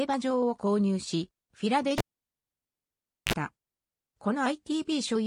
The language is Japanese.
馬場を購入し、フィラデた。この ITB 所